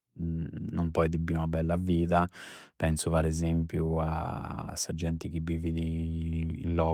non poidi bi ua bella vida, penzu par esempiu a sa genti chi bividi in